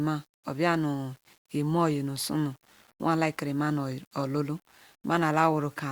mah obia nu omeh oyi nu osunu nuwa likirim nu orlulu nmana alowuru